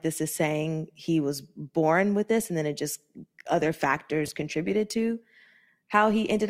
this is saying he was born with this and then it just other factors contributed to how he ended